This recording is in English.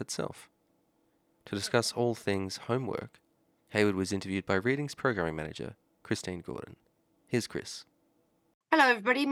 itself? To discuss all things homework, Hayward was interviewed by Reading's programming manager, Christine Gordon. Here's Chris. Hello, everybody.